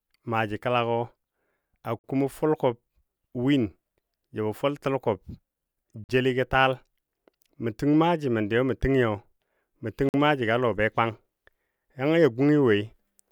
maaji kəlagɔ a kumɔ fulkub win jəbɔ fultulkub jelitaal, mə təng maaji gə mə təngi mə təng maajigɔ a lɔ bekwang nəngɔ ja gungyi woi